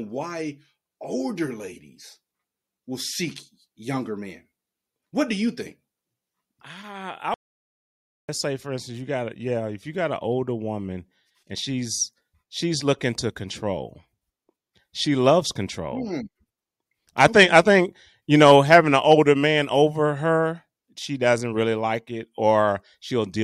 why older ladies will seek younger men? What do you think? I, ah, I let's say for instance you got a, yeah if you got an older woman and she's she's looking to control. She loves control. Mm. I think I think you know having an older man over her, she doesn't really like it or she'll deal